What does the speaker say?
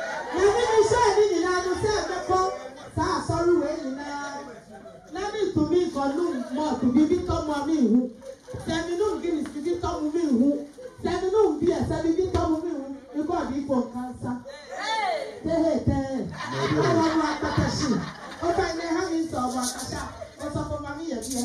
ɛne ɛhyɛ ne nyinaa no sɛ mɛkɔ saa asɔrewa nyinaa na mi ntumi nkɔnu mɔɔtu bibi tɔmɔ mi ihu sɛ mi nu ngiri bibi tɔmɔ mi ihu sɛ mi nu bia sɛ bibi tɔmɔ mi ihu ikɔ di ifɔ nkansa tehe tɛɛ ɔwɔ mu akpɛtɛ si ɔbɛn ne ha mi nsɔ ɔwɔ akasa ɔsɔfo ma mi yɛ fie.